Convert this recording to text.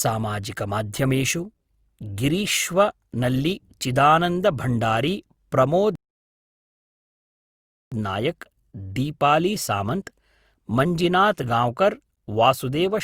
सामाजिकमाध्यमेषु गिरीश्वनल्लि चिदानन्द भण्डारि प्रमोद् नायक् दीपालिसामन्त् मञ्जिनाथगांव्कर् वासुदेव